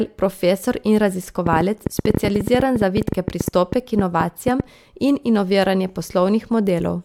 profesor in raziskovalec, specializiran za vitke pristope k inovacijam in inoviranje poslovnih modelov.